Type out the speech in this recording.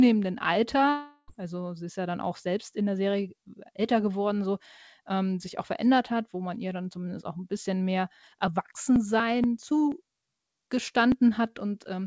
zunehmendem Alter, also sie ist ja dann auch selbst in der Serie älter geworden, so, ähm, sich auch verändert hat, wo man ihr dann zumindest auch ein bisschen mehr Erwachsensein zugestanden hat. Und ähm,